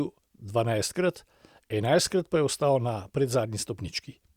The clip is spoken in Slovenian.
dvanajstkrat, enajstkrat pa je ostal na predzadnji stopnički.